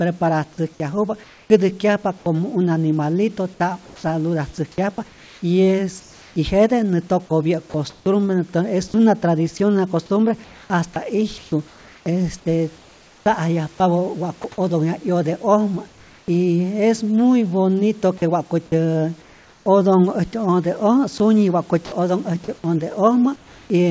preparatzäjkyajupä kätäjkyajpa como un animalito, ta'p saludatzäjkyajpa y es y jete nä tokopyä' costumbre, ntä es una tradicion, es una costumbre, hasta ijtu este tza'ajyajpapä wa'ku otonhyaj 'yote'ojmä y es muy bonito que wa'kutyä otonhu äjtyä onte'oj, sunyi wa'kutyä otonh äjtyä onte'ojmä y